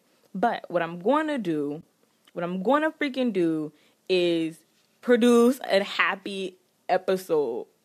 But what I'm going to do, what I'm going to freaking do is produce a happy episode